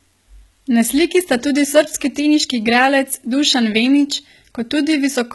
Na sliki sta tudi srbski teniški igralec Dušan Vemić kot tudi